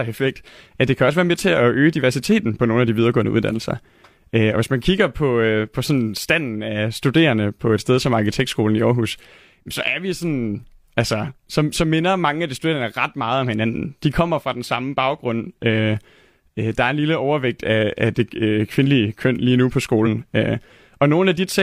effekt, at det kan også være med til at øge diversiteten på nogle af de videregående uddannelser. Øh, og hvis man kigger på, øh, på sådan standen af studerende på et sted som Arkitektskolen i Aarhus, så er vi sådan Altså, så, så minder mange af de studerende ret meget om hinanden. De kommer fra den samme baggrund, øh, øh, der er en lille overvægt af, af det øh, kvindelige køn lige nu på skolen. Øh, og nogle af de ting,